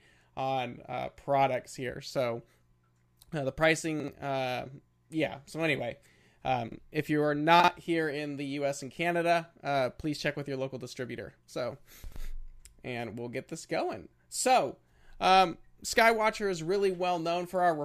on uh, products here. So uh, the pricing, uh, yeah. So anyway. Um, if you are not here in the US and Canada, uh, please check with your local distributor. So, and we'll get this going. So, um, Skywatcher is really well known for our